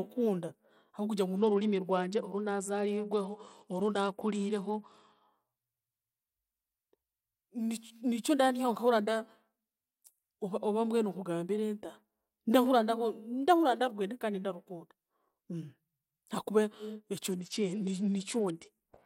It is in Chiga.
ndarukunda hokugira ngu norurimi rwangye oru naazaariirweho, oru naakuriireho, nikyo nikyo nda- ndyaho nkahurira nda, oba oba mbwenu nkugambire nta, ndahurira nda- ndahurira ndarwenda kandi ndarukunda. Ahakuba, ekyo nikyendi, nikyondi.